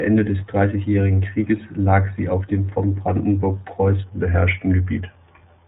Ende des Dreißigjährigen Krieges lag sie auf dem von Brandenburg-Preußen beherrschten Gebiet.